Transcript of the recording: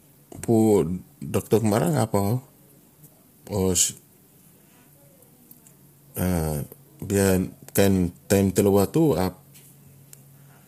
pu dokdok marang ap axau. bia kind time talawa ap